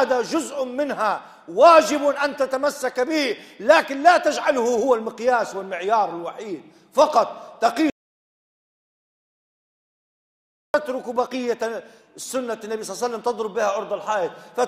جزء منها واجب ان تتمسك به لكن لا تجعله هو المقياس والمعيار الوحيد فقط تقيس وتترك بقيه سنه النبي صلى الله عليه وسلم تضرب بها عرض الحائط